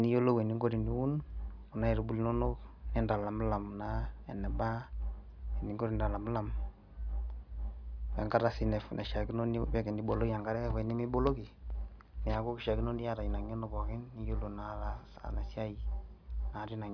niyiolou eninko teniun kuna aitubulu inonok nintalamilam naa eneba eninko tenintalamilam wenkata sii naishiakino niboloki enkare wenimi boloki niaku kishiakino niata ina ng'eno pookinn niyiolo naa ataasa ina siai naa tina